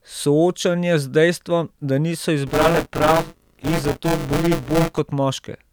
Soočanje z dejstvom, da niso izbrale prav, jih zato boli bolj kot moške.